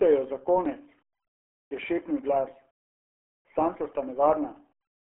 jo za konec, je šepnil glas, samca sta nevarna.